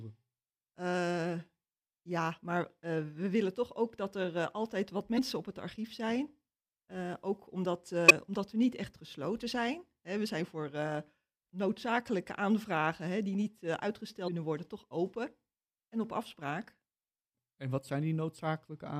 Eh, ja, maar eh, we willen toch ook dat er altijd wat mensen op het archief zijn. ook omdat, omdat we niet echt gesloten zijn. we zijn voor noodzakelijke aanvragen die niet uitgesteld kunnen worden, toch open en op afspraak. En wat zijn die noodzakelijke